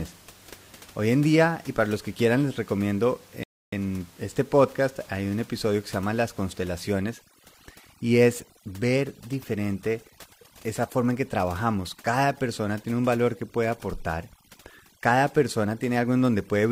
Hoy en día, y para los que quieran, les recomiendo en este podcast, hay un episodio que se llama Las constelaciones, y es ver diferente esa forma en que trabajamos. Cada persona tiene un valor que puede aportar, cada persona tiene algo en donde puede